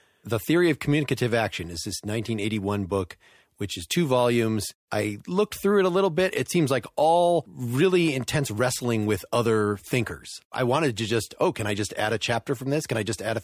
The Theory of Communicative Action, is this 1981 book, which is two volumes. I looked through it a little bit. It seems like all really intense wrestling with other thinkers. I wanted to just, oh, can I just add a chapter from this? Can I just add a